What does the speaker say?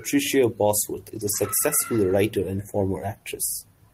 Patricia Bosworth, is a successful writer and former actress.